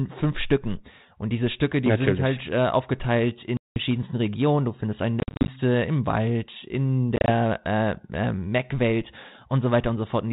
fünf Stücken. Und diese Stücke, die Natürlich. sind halt äh, aufgeteilt in verschiedensten Regionen. Du findest einen in der Wüste, im Wald, in der äh, äh, Mac-Welt und so weiter und so fort. Und die